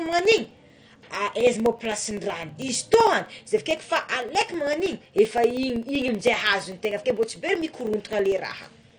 magnagn'igny aiza moa plasin'ny raha izy toa izy avike fa aleko magnan'igny efa igny igny aminjay azontegna avekeo tsy be mikorontagna le raha.